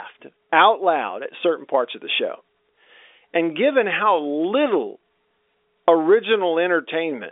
out loud at certain parts of the show. And given how little original entertainment